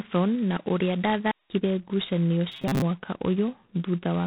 Samson na ũrĩa ndathakire ngucanio cia mwaka ũyũ thutha